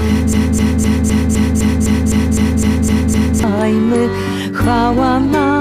z zaśpiewajmy, chwała na